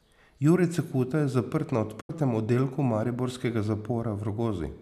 Jure Cekuta je zaprt na odprtem oddelku mariborskega zapora v Rogozi.